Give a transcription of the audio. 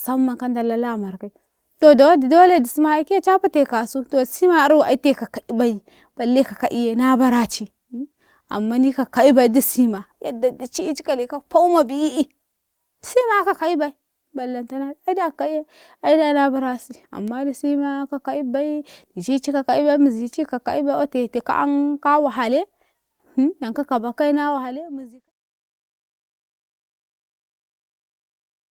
musamman kandala la a markai, to dawadi dole disuma ai ka ka'iyee na baraci ammani ka ka'ibai dissima, yadda dici ai ci kaleka tau ma biyi, sima ka ka ebai, ballantana aida ka ka'iye aida na barasiamma disima ka ka'ibbai dici cika ka 'ibai mzini ka ka'ibai ote dika ann kawahale nanka ka bakkai na wahale mizikai na wahale, kwarakuyan ka walika tunbirbaɗ iyee har